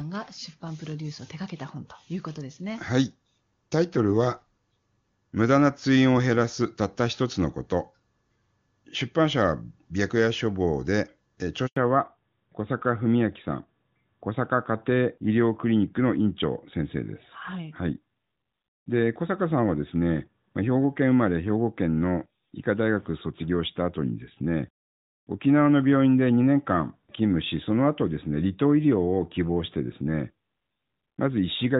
ンが出版プロデュースを手掛けた本ということですね。はい。タイトルは、無駄な通院を減らすたった一つのこと。出版社は白夜書房で、え著者は小坂文明さん。小坂家庭医療クリニックの院長先生です。はい。はい。で、小坂さんはですね、まあ、兵庫県生まれ兵庫県の医科大学卒業した後にですね、沖縄の病院で2年間勤務し、その後ですね、離島医療を希望してですね、まず石